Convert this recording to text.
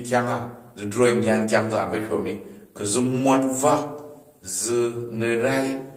nkyang a zi drok n yya nkyang zaa ba̱hyom ni. Ku̱ zi mon bvak, zi ni rai